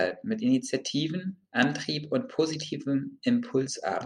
mit Initiativen, Antrieb und positivem Impuls